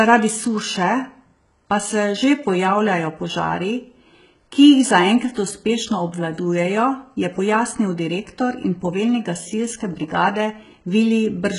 Zaradi suše pa se že pojavljajo požari, ki jih zaenkrat uspešno obvladujejo, je pojasnil direktor in poveljnik gasilske brigade Vilij